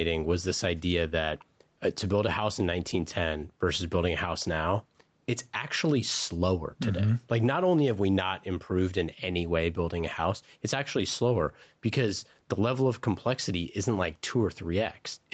was this idea that uh, to build a house in 1910 versus building a house now, it's actually slower today. Mm-hmm. Like, not only have we not improved in any way building a house, it's actually slower because the level of complexity isn't like two or three X.